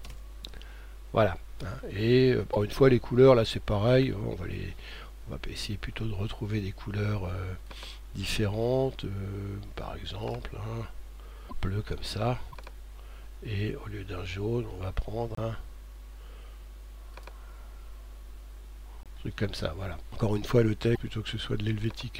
voilà Hein. et euh, une fois, les couleurs, là c'est pareil, on va, les, on va essayer plutôt de retrouver des couleurs euh, différentes, euh, par exemple, hein, bleu comme ça, et au lieu d'un jaune, on va prendre un truc comme ça, voilà. Encore une fois, le texte, plutôt que ce soit de l'Helvetica,